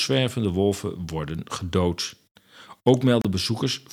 rondzwervende wolven worden gedood. Ook melden bezoekers,